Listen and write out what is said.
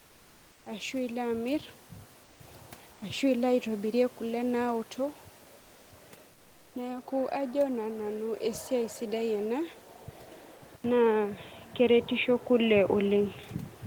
ashu ilo amir ashu ilo aitobirie kule naoto neaku kajo nanu esiai ena na kerertisho kule oleng.